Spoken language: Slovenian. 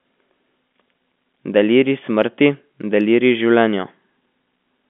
Delirij smrti, delirij življenja.